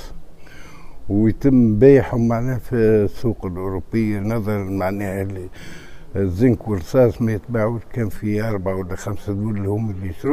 ويتم بيعهم معناها في السوق الأوروبية نظرا معناها الزنك والرصاص ما يتباعوش كان في أربعة ولا خمسة دول هم اللي يشروهم